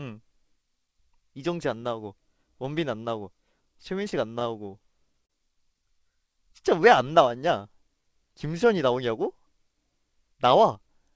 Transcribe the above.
응. 이정재 안 나오고, 원빈 안 나오고, 최민식 안 나오고. 진짜 왜 안 나왔냐? 김수현이 나오냐고? 나와.